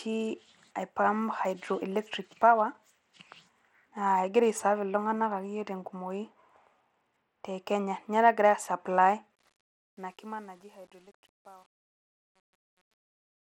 oshi ae pump hydro electric power laa egira ae serve akeyie iltunganak te nkumoi te Kenya ninye ogira ae supply ina kima naji hydro electric power ote nkalo too ositima.